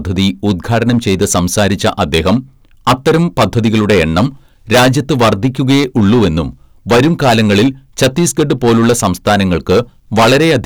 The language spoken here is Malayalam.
പദ്ധതി ഉദ്ഘാടനം ചെയ്ത് സംസാരിച്ച അദ്ദേഹം അത്തരം പദ്ധതികളുടെ എണ്ണം രാജ്യത്ത് വര്‍ദ്ധിക്കുകയേ ഉള്ളൂവെന്നും വരുംകാലങ്ങളില്‍ ഛത്തീസ്ഗഡ് പോലുള്ള സംസ്ഥാനങ്ങള്‍ക്ക് വളരെയധികം